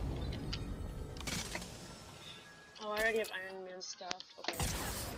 Oh, I already have Iron Man stuff. Okay.